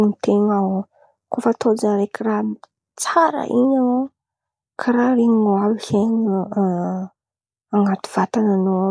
foten̈a kô fa tojo araiky raha tsara in̈y an̈ao karàha renin̈ao àby zen̈y an̈aty vatan̈anao